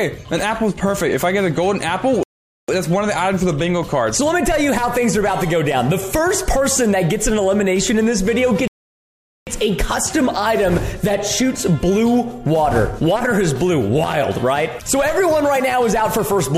okay. An apple's perfect. If I get a golden apple, that's one of the items for the bingo cards. So let me tell you how things are about to go down. The first person that gets an elimination in this video gets a custom item that shoots blue water. Water is blue. Wild, right? So everyone right now is out for first